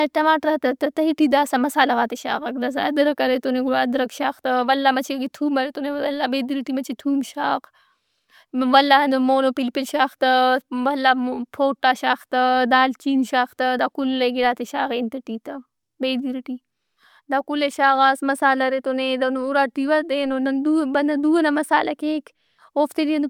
ٹماٹراتا تہ تہٹی داسا مسالحہ غات ئے شاغک۔ داسا اردک ارے ای تو نے گُڑا ادرک شاغ تہ ولدا مچہ اگہ تھوم ارے ای تو نےولدا بیدیر ئٹی مچہ تھوم شاغ۔ ولدا ہندن مَونو پلپل شاغ تہ۔ ولدا پوٹا شاغ تا ، دال چینی شاغ تہ۔ دا کلے گِڑات ئے شاغ اے انت ئٹی تہ بیدیر ئٹی۔ دا کل ئے شاغاس مسالحہ ارےای تو نے دہن اُرا ٹی و-دے- نن- دُو- بندغ دُو ئنا مسالحہ کیک اوفتے بھی ہندن